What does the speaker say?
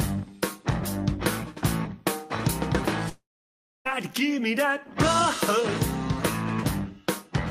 that, give me that. Duh.